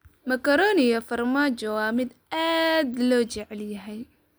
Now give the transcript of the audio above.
Macaroni iyo farmaajo waa mid aad loo jecel yahay.